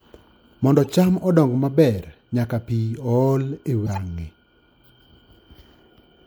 Mondo cham odongi maber, nyaka pi ool e wang'e.